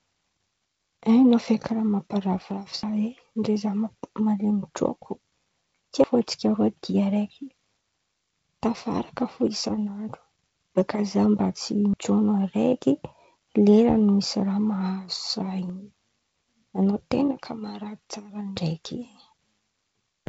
Hain̈ao feky raha mamparavoravo zaho e ndre Zaho ma- malemy trôko tiako fo atsika aroe dia araiky, tafaraka fo isan'andra beka zaho tsy mijon̈o araiky leran̈y misy raha mahazo za in̈y, an̈ao ten̈a kamarady tsara ndraiky.